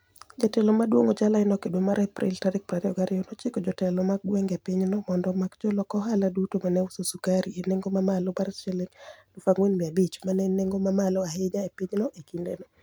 Jatelo maduonig Ojala Enock edwe mar April tarik 22, nochiko jotelo mag gwenige e piny no monido omak jolok ohala duto ma ni e uso sukari e ni enigo ma malo mar shilinigi 4,500, ma ni e eni ni enigo mamalo ahiniya e piny no e kinideno.